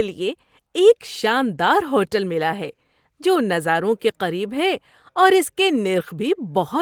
لیے ایک شاندار ہوٹل ملا ہے جو نظاروں کے قریب ہے اور اس کے نرخ بھی بہت